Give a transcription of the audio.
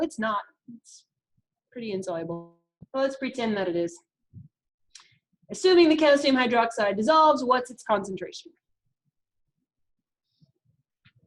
It's not. It's pretty insoluble. Well, let's pretend that it is. Assuming the calcium hydroxide dissolves, what's its concentration?